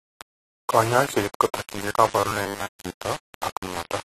Kanyoiset kotokyinkee kaborunoik ab chiito ak miondo